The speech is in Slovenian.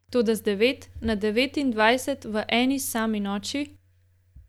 Toda z devet na devetindvajset v eni sami noči ...